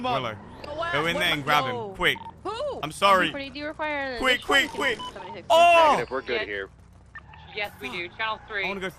up. Willow. Go in what? there and grab him. Quick. Who? I'm sorry. Pretty, do you require quick, quick, quick. Oh! Negative. We're good yes. here. Yes, we do. Channel 3. I want to go to